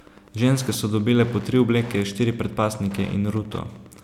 Ženske so dobile po tri obleke, štiri predpasnike in ruto.